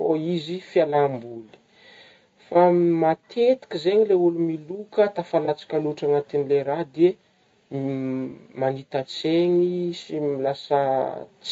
fa izy fialaham-boly fa matetika zegny le ôlo miloka tafalatsaka lôtra anatigny le raha de manita-tsaigny sy lasa tsy